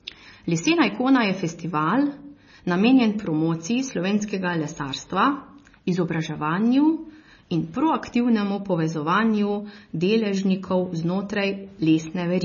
Lesena ikona je festival, namenjen promociji slovenskega lesarstva, izobraževanju in proaktivnemu povezovanju deležnikov znotraj lesne